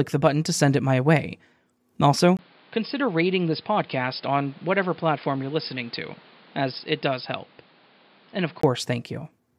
the button to send it my way. Also, consider rating this podcast on whatever platform you're listening to, as it does help. And of course, thank you.